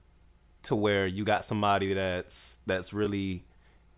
to where you got somebody that's that's really